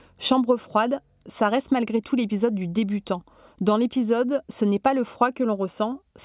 Chambre froide, ça reste malgré tout l'épisode du débutant. Dans l'épisode, ce n'est pas le froid que l'on ressent, c'est